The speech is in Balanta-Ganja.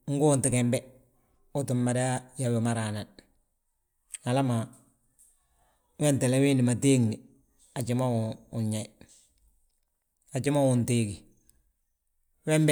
nguuntu gembe uu tti mada yaa wi ma raa nan. Hala ma wentele wiindi ma teegni, haji ma wi nyaayi, haji ma wi unteegi. wembe